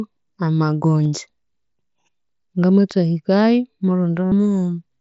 amagonja, ngamathahikayu murundi mughuma,